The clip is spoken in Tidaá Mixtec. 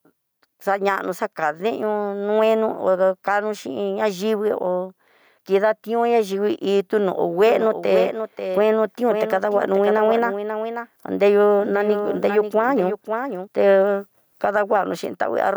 xayano xakadino ngueno no do kano xhin ayivii, ho kidation ña yivii ituno no nguenoté ngueno tión ta kadanguano nguina nguina, nreyu nani kuan te kadanguano xhin